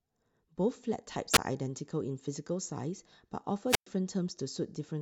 both flat types are identical in physical size but offer different terms to suit different